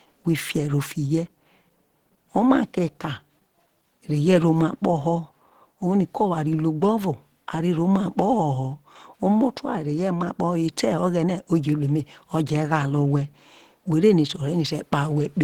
we fi e̱ro fiye̱ o̱ma ke ka reye̱ ro mu akpoho̱ oroniko oware logbo o̱vo are ro mu akpoho̱ omoto oware reye ro mu akpo̱ ho̱ oye ete oghene oje lu eme oje ghale owhe ore ne ete̱ kpaowhe